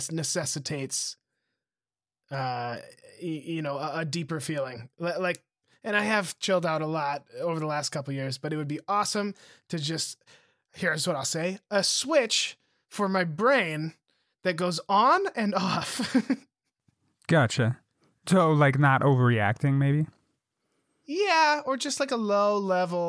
necessitates uh you know a, a deeper feeling like and i have chilled out a lot over the last couple years but it would be awesome to just here's what i'll say a switch for my brain that goes on and off gotcha so like not overreacting maybe yeah or just like a low level